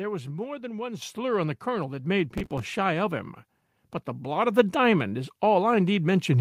There was more than one slur on the colonel that made people shy of him, but the blot of the diamond is all I need mention